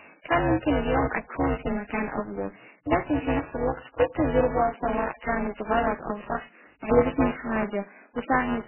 اللي آنى